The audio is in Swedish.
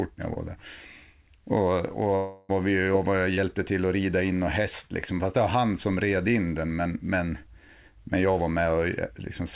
när jag var där. Och, var vi ju, och jag hjälpte till att rida in och häst liksom. Fast det var han som red in den, men, men, men jag var med och liksom